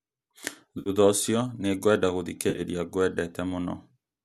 thutha ũcio nĩ ngwenda gũthikĩrĩria ngwendete mũno